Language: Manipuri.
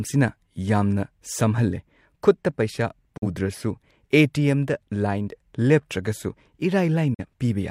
ꯃꯌꯥꯝꯁꯤꯅ ꯌꯥꯝꯅ ꯁꯝꯍꯜꯂꯦ ꯈꯨꯠꯇ ꯄꯩꯁꯥ ꯄꯨꯗ꯭ꯔꯁꯨ ꯑꯦ ꯇꯤ ꯑꯦꯝꯗ ꯂꯥꯏꯟ ꯂꯦꯞꯇ꯭ꯔꯒꯁꯨ ꯏꯔꯥꯏ ꯂꯥꯏꯅ ꯄꯤꯕ